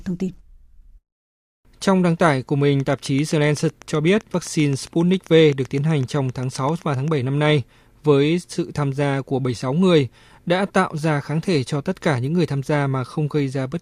thông tin. Trong đăng tải của mình, tạp chí The Lancet cho biết vaccine Sputnik V được tiến hành trong tháng 6 và tháng 7 năm nay với sự tham gia của 76 người, đã tạo ra kháng thể cho tất cả những người tham gia mà không gây ra bất